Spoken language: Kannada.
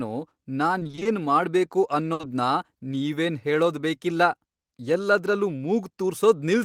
ನಾನ್ ಏನ್ ಮಾಡ್ಬೇಕು ಅನ್ನೋದ್ನ ನೀವೇನ್ ಹೇಳೋದ್ ಬೇಕಿಲ್ಲ. ಎಲ್ಲದ್ರಲ್ಲೂ ಮೂಗ್ ತೂರ್ಸೋದ್